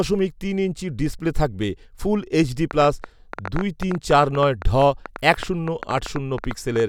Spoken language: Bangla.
দশমিক তিন ইঞ্চির ডিসপ্লে থাকবে ফুল এইচডি প্লাস দুই তিন চার নয় ঢ এক শূন্য আট শূন্য পিক্সেলের